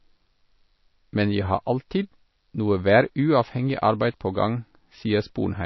Men jeg har alltid noe væruavhengig arbeid på gang, sier Sponheim.